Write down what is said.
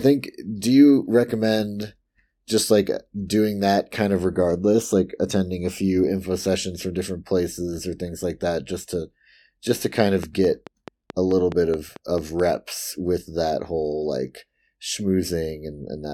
think, do you recommend just like doing that kind of regardless, like attending a few info sessions from different places or things like that, just to, just to kind of get a little bit of, of reps with that whole like schmoozing and, and that